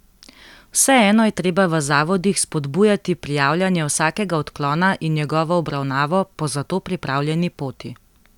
Vseeno je treba v zavodih spodbujati prijavljanje vsakega odklona in njegovo obravnavo po zato pripravljeni poti.